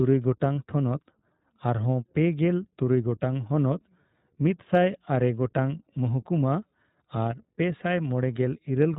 ᱛᱩᱨᱩᱭ ᱜᱚᱴᱟᱝ ᱴᱷᱚᱱᱚᱛ ᱟᱨᱦᱚᱸ ᱯᱮᱜᱮᱞ ᱛᱩᱨᱩᱭ ᱜᱚᱴᱟᱝ ᱦᱚᱱᱚᱛ, ᱑᱐᱙ ᱜᱚᱴᱟᱝ ᱢᱚᱦᱩᱠᱩᱢᱟ ᱟᱨ ᱯᱮᱥᱟᱭ ᱢᱚᱲᱮᱜᱮᱞ ᱤᱨᱟᱹᱞ